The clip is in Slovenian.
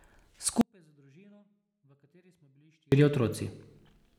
Skupaj štirje otroci.